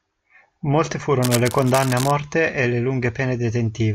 Molte furono le condanne a morte e le lunghe pene detentive,